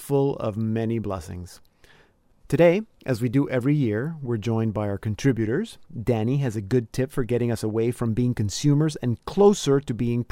full of many blessings. Today, as we do every year, we're joined by our contributors. Danny has a good tip for getting us away from being consumers and closer to being